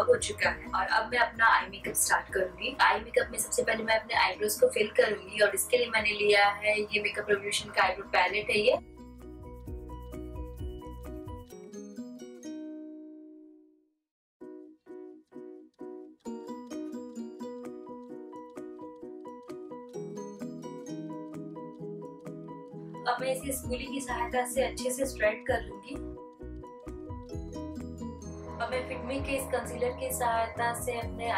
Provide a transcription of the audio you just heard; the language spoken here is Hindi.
हो चुका है और अब मैं अपना आई मेकअप स्टार्ट करूंगी आई मेकअप में सबसे पहले मैं अपने आईब्रोज को फिल करूंगी और इसके लिए मैंने लिया है ये मेकअप रेवल्यूशन का आईब्रो पैलेट है ये अब मैं इसे स्कूली की सहायता से अच्छे से स्ट्रेट कर लूंगी अब मैं फिटमी के इस कंसीलर की सहायता से अपने